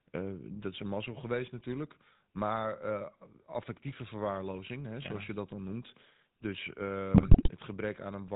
dat is een mazzel geweest natuurlijk. Maar affectieve verwaarlozing, hè, zoals je dat dan noemt, dus ehm, het gebrek aan een